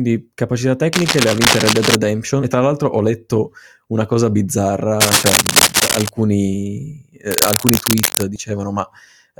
quindi capacità tecniche, le ha vinte Red Dead Redemption. E tra l'altro ho letto una cosa bizzarra, cioè alcuni, eh, alcuni tweet dicevano ma